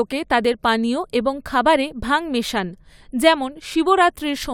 লোকে তাদের পানীয় এবং খাবারে ভাং মেশান, যেমন শিবরাত্রির